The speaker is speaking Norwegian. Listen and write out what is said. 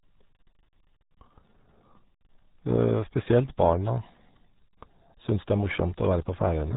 Spesielt barna syns det er morsomt å være på Færøyene.